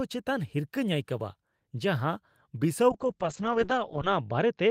ᱠᱚ ᱪᱮᱛᱟᱱ ᱦᱤᱨᱠᱷᱟᱹᱧ ᱟᱹᱭᱠᱟᱹᱣᱟ ᱡᱟᱦᱟ ᱵᱤᱥᱟᱹᱣ ᱠᱚ ᱯᱟᱥᱱᱟᱣ ᱮᱫᱟ ᱚᱱᱟ ᱵᱟᱨᱮᱛᱮ